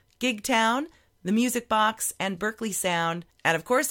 Gig Town, the music box, and Berkeley Sound. And of course, every